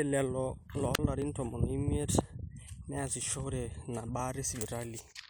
lelo loolarin tomon oimiet neasishore ina baata esipitali